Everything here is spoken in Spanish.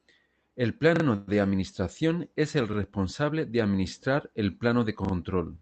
El plano de Administración es el responsable de administrar el plano de control.